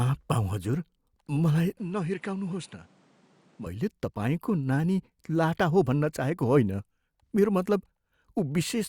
पाऊँ हजुर, मलाई नहिर्काउनुहोस् न। मैल तपाईँको नानी लाटा हो भन्न चाहेको होइन। मेरो मतलब ऊ विशेष